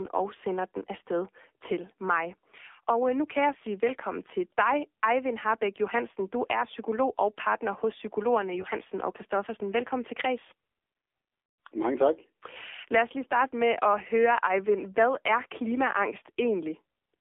og sender den afsted til mig. Og øh, nu kan jeg sige velkommen til dig, Eivind Harbæk Johansen. Du er psykolog og partner hos psykologerne Johansen og Kristoffersen. Velkommen til Kreds. Mange tak. Lad os lige starte med at høre, Eivind, hvad er klimaangst egentlig?